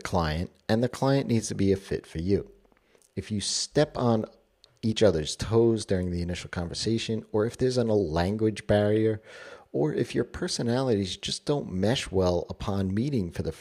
client, and the client needs to be a fit for you. If you step on each other's toes during the initial conversation, or if there's a language barrier, or if your personalities just don't mesh well upon meeting for the